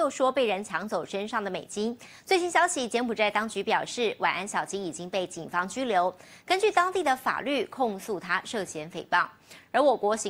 又说被人抢走身上的美金。最新消息，柬埔寨当局表示，晚安小鸡已经被警方拘留，根据当地的法律控诉他涉嫌诽谤。而我国刑